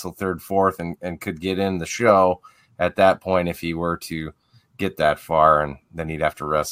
third, fourth, and and could get in the show at that point if he were to get that far, and then he'd have to wrestle